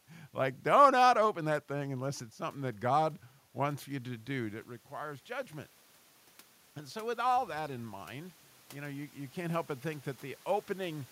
Like, do not open that thing unless it's something that God wants you to do that requires judgment. And so, with all that in mind, you know, you, you can't help but think that the opening